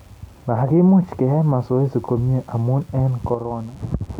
Makiimuch keyai masoesi komye amuu Korona